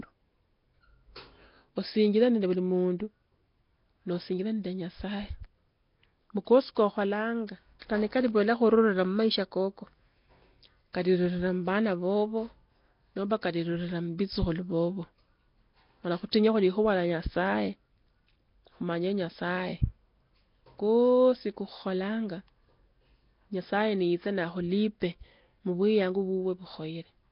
osinjire nende vuli mundu. No sinjire nende nyasaye. mukosi kokholanga kate nikalivula khurura mumasha kako kalirura muvana vovo nomba kalirura muvitsukhulu vovo khola khutinye khulikhuva lia nyasaye khumanye nyasaye khoo se kokhukholanga nyasaye niyetse na khulipe muvuyangu vuvye vukhoyere.